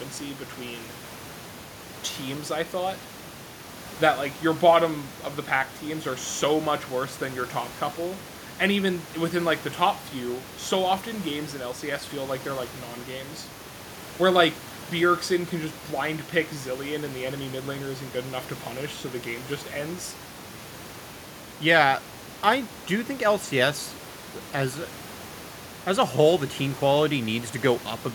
between teams, I thought. That like your bottom of the pack teams are so much worse than your top couple. And even within like the top few, so often games in LCS feel like they're like non-games. Where like Bjergsen can just blind pick Zilean and the enemy mid laner isn't good enough to punish, so the game just ends. Yeah, I do think LCS as as a whole, the team quality needs to go up a